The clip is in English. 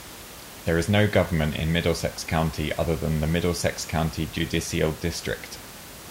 There is no government in Middlesex County other than the Middlesex County Judicial District.